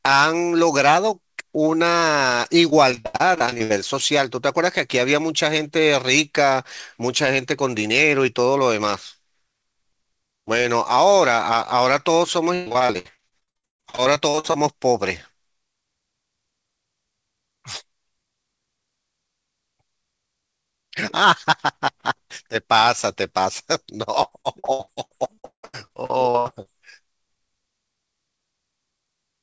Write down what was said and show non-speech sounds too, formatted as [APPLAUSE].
han logrado una igualdad a nivel social. ¿Tú te acuerdas que aquí había mucha gente rica, mucha gente con dinero y todo lo demás? Bueno, ahora, a- ahora todos somos iguales. Ahora todos somos pobres. [LAUGHS] Te pasa, te pasa. [LAUGHS] No. Oh,